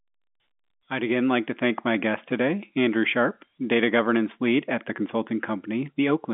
I'd again like to thank my guest today, Andrew Sharp, data governance lead at the consulting company, the Oakland